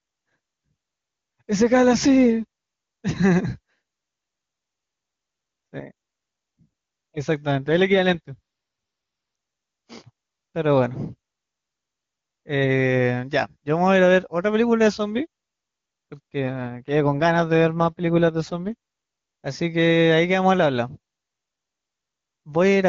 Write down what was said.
Ese cala así. Sí, exactamente, el equivalente. Pero bueno, Eh, ya, yo me voy a ir a ver otra película de zombies, porque eh, quedé con ganas de ver más películas de zombies. Así que ahí quedamos al habla. Voy a ir